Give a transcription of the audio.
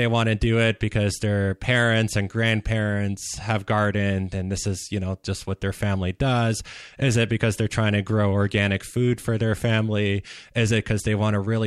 they want to do it because their parents and grandparents have gardened and this is, you know, just what their family does? Is it because they're trying to grow organic food for their family? Is it because they want a really